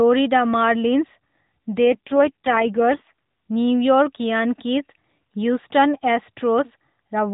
Florida Marlins, Detroit Tigers, New York Yankees, Houston Astros र